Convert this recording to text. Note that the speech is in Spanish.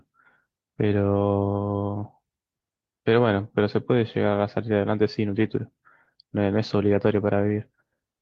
Pero, pero bueno, pero se puede llegar a salir adelante sin un título. No, es no es obligatorio para vivir,